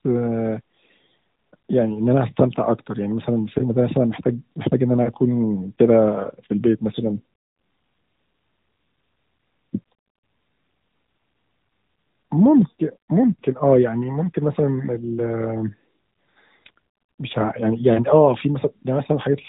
آه يعني ان انا هستمتع اكتر يعني مثلا الفيلم ده مثلا محتاج محتاج ان انا اكون كده في البيت مثلا ممكن ممكن اه يعني ممكن مثلا ال... مش ع- يعني يعني اه في مثلا ده مثلا حاجات اللي